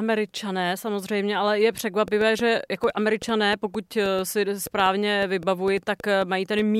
američané samozřejmě, ale je překvapivé, že jako američané, pokud eh, si správně vybavuji, tak eh, mají tady míň